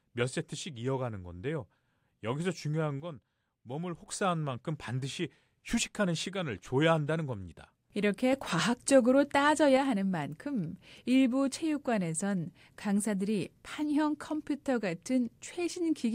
몇 세트씩 이어가는 건데요. 여기서 중요한 건 몸을 혹사한 만큼 반드시 휴식하는 시간을 줘야 한다는 겁니다. 이렇게 과학적으로 따져야 하는 만큼 일부 체육관에선 강사들이 판형 컴퓨터 같은 최신